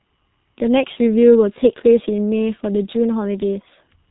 the next review will take place in may for the June holidays